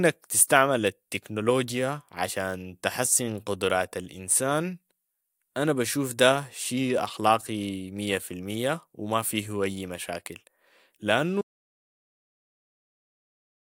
أنك تستعمل التكنولوجيا عشان تحسن قدرات الإنسان أنا بشوف ده شي أخلاقي مية في المية و ما فيو أي مشاكل لأنو